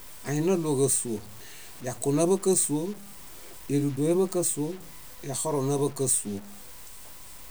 áhinaloġasuo, yahunaḃa kásuo, éludu eḃa kásuo, yaxorõ naḃa kásuo.